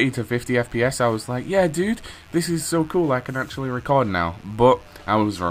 to 50 FPS, I was like, yeah, dude, this is so cool, I can actually record now. But I was